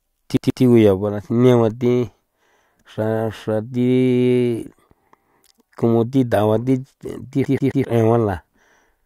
thiguyaa guara sinegua thi xra xra thi como thi tagua thi xreguala